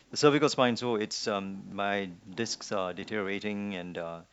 cervical spine so it's um my disks are detereorating and uh